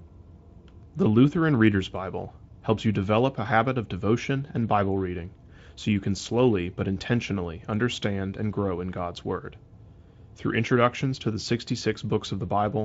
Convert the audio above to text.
The Lutheran Reader's Bible helps you develop a habit of devotion and Bible reading so you can slowly but intentionally understand and grow in God's Word. Through introductions to the 66 books of the Bible,